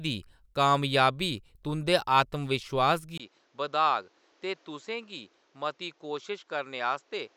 दी कामयाबी तुंʼदे आत्मविश्वास गी बधाग ते तुसें गी मती कोशश करने आस्तै